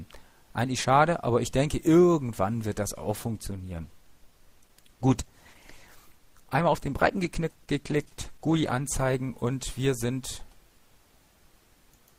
Eigentlich schade, aber ich denke, irgendwann wird das auch funktionieren. Gut, Einmal auf den Breiten geklickt, GUI anzeigen und wir sind